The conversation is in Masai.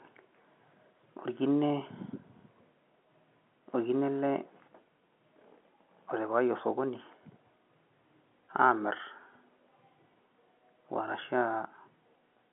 orkine, orkine ele otipikaki osokoni amirr orashua